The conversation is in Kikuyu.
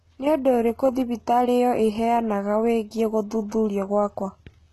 Nĩ ũndũ ũrĩkũ thibitarĩ ĩyo ĩheanaga wĩgiĩ gũthuthurio gwakwa?